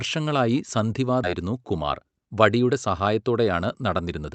വർഷങ്ങളായി സന്ധിവാത ബാധിതനായിരുന്നു കുമാർ, വടിയുടെ സഹായത്തോടെയാണ് നടന്നിരുന്നത്.